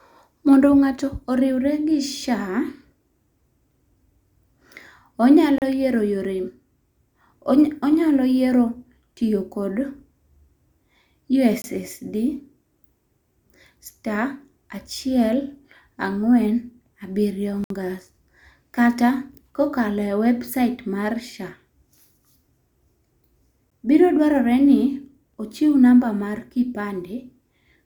Mondo ng'ato oriwre gi SHA, onyalo yiero tiyo kod yo ssd,star achiel, ang'wen abiriyo ngas kata kokalo e website mar SHA. Biro dwarore ni ochiw namba mar kipande